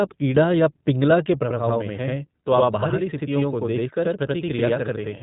आप इड़ा या पिंगला के प्रभाव में हैं तो आप बाहरी स्थितियों को देखकर प्रतिक्रिया करते हैं।